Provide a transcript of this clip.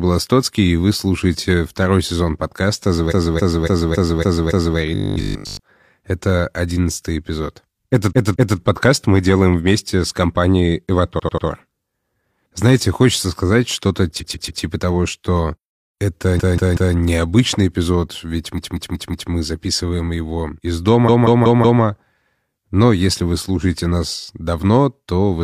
Белостоцкий, и вы слушаете второй сезон подкаста «Заварили бизнес». Это одиннадцатый эпизод. Этот подкаст мы делаем вместе с компанией «Эватор». Знаете, хочется сказать что-то типа того, что это необычный эпизод, ведь мы записываем его из дома, но если вы слушаете нас давно, то вы